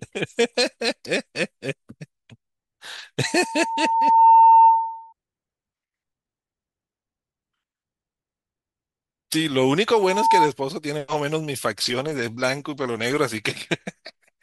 Sí, lo único bueno es que el esposo tiene más o menos mis facciones, es blanco y pelo negro, así que